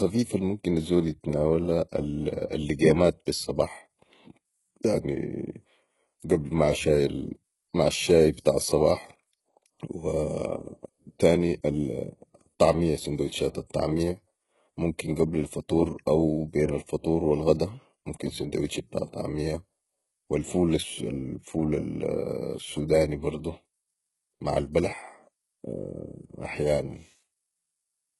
الخفيفة الممكن الزول يتناولا القيمات في الصباح يعني مع الشاي بتاع الصباح وتاني الطعميه سندوتشات الطعميه ممكن قبل الفطور او بين الفطور والغداء ممكن سندويش بتاع طعميه والفول السوداني برضو مع البلح احيانا